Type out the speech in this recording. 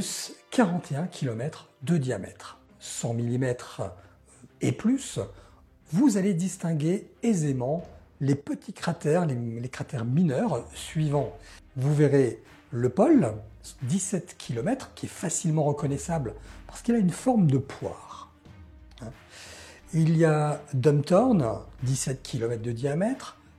41 km de diamètre 100 mm et plus, vous allez distinguer aisément les petits cratères, les, cratères mineurs suivants. Vous verrez le pôle, 17 km, qui est facilement reconnaissable parce qu'il a une forme de poire. Il y a Dumtorn, 17 km de diamètre,